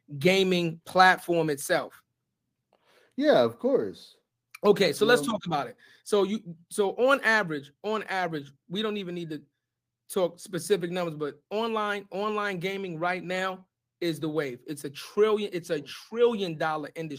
gaming platform itself? Yeah, of course. Okay, so you let's know. talk about it. So you so on average, on average, we don't even need to talk specific numbers, but online online gaming right now, is the wave. It's a trillion, it's a mm. trillion dollar industry,